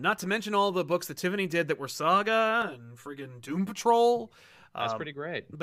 not to mention all the books that Tiffany did that were Saga and friggin' Doom Patrol that's um, pretty great. But